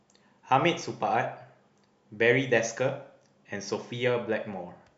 Hamid Supaat Barry Desker and Sophia Blackmore